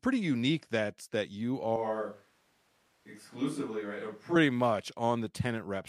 pretty unique that that you are exclusively right or pretty much on the tenant rep